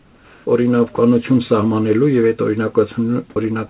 օրինականություն սահմանելու եւ այդ օրինականությունը